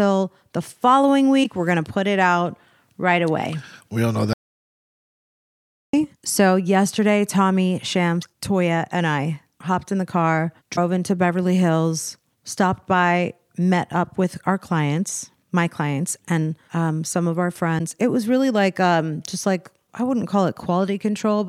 until the following week, we're going to put it out right away. We all know that. So, yesterday, Tommy, Shams, Toya, and I hopped in the car, drove into Beverly Hills, stopped by, met up with our clients, my clients, and um, some of our friends. It was really like, um, just like, I wouldn't call it quality control,